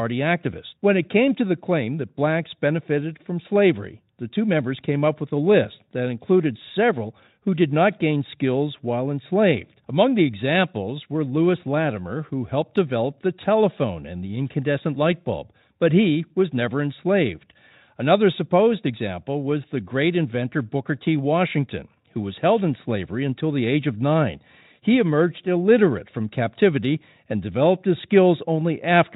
Party activist. When it came to the claim that blacks benefited from slavery, the two members came up with a list that included several who did not gain skills while enslaved. Among the examples were Lewis Latimer, who helped develop the telephone and the incandescent light bulb, but he was never enslaved. Another supposed example was the great inventor Booker T. Washington, who was held in slavery until the age of nine. He emerged illiterate from captivity and developed his skills only after